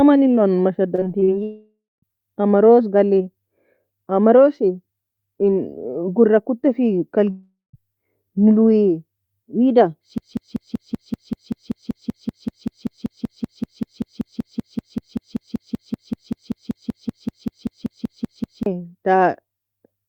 Aman elon masha edan teminji amrous ka algi amarous en godur kota fi ka algi nolu wida seau ta